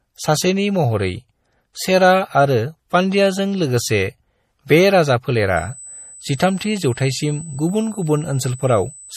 सासेनि महरै, चेरा आरो पांड्याजों लोगोसे, बे राजाफोलेरा 13थि जौथायसिम गुबुन-गुबुन ओनसोलफोराव